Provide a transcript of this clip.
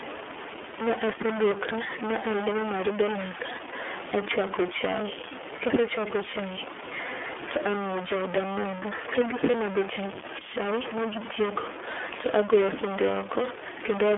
ma aseluokora ,ma alemo, ma arudho laka ,achwako chae ka asechwako chae to amiyo jo oda madho. Ka gi se madho chae ma gi tieko to agolo sende oko to